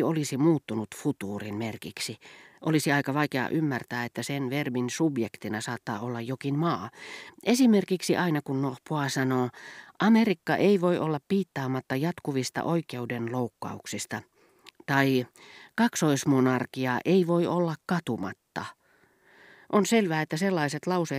olisi muuttunut futuurin merkiksi, olisi aika vaikea ymmärtää, että sen verbin subjektina saattaa olla jokin maa. Esimerkiksi aina kun Nohpoa sanoo, Amerikka ei voi olla piittaamatta jatkuvista oikeuden loukkauksista Tai kaksoismonarkia ei voi olla katumatta. On selvää, että sellaiset lauseet